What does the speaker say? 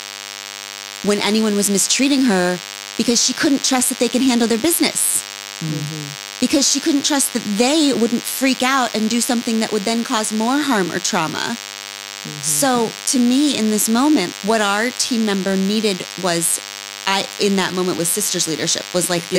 when anyone was mistreating her because she couldn't trust that they could handle their business. Mm-hmm. mm-hmm. Because she couldn't trust that they wouldn't freak out and do something that would then cause more harm or trauma. Mm-hmm. So, to me, in this moment, what our team member needed was I, in that moment, was sisters' leadership, was like the